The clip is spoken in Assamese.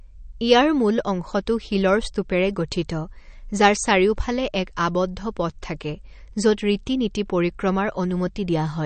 ইয়াৰ মূল অংশটো শিলৰ স্তূপেৰে গঠিত যাৰ চাৰিওফালে এক আৱদ্ধ পথ থাকে য'ত ৰীতি নীতি পৰিক্ৰমাৰ অনুমতি দিয়া